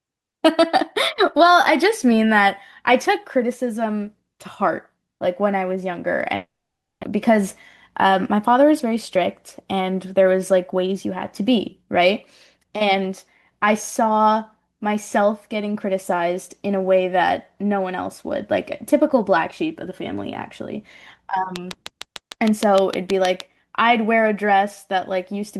Well, I just mean that I took criticism to heart, like when I was younger, and because um, my father was very strict, and there was like ways you had to be, right? And I saw myself getting criticized in a way that no one else would, like a typical black sheep of the family, actually. Um, And so it'd be like I'd wear a dress that like used to